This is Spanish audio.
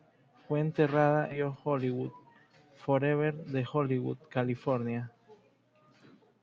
Fue enterrada Cementerio Hollywood Forever de Hollywood, California.